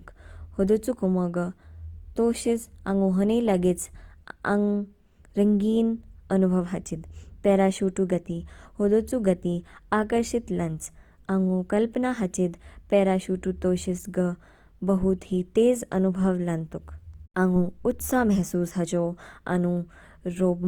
होदो चू कूमो ग तोशिश आंगु होने लागेच आनु रंगीन अनुभव हाचेत। पैराशूटू गति होदो चू गति आकर्षित लांच। आंगु कल्पना हाचेत पैराशूटू तोषित ग बहुत ही तेज अनुभव लानतोक, आंगु उत्साह मेसूस हाचो, आंगु